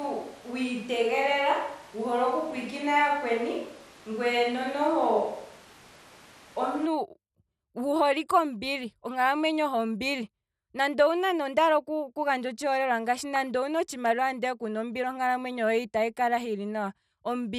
wiitegelela, wu hole oku pwiikina yakweni, ngweye no noho omuntu wu hole ike ombili, onkalamwenyo hombili, nande owuna ne. ondaala oku- ku gandja otshi holelwa, nande owuna ne otshimaliwa ndee kuna ombili, onkalamwenyo hohe itahi kala hili nawa, ombili